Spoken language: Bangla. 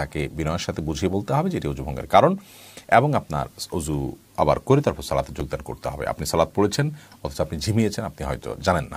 তাকে বিনয়ের সাথে বুঝিয়ে বলতে হবে যে এটি অজুভঙ্গের কারণ এবং আপনার অজু আবার করে তারপর সালাতে যোগদান করতে হবে আপনি সালাত পড়েছেন অথচ আপনি ঝিমিয়েছেন আপনি হয়তো জানেন না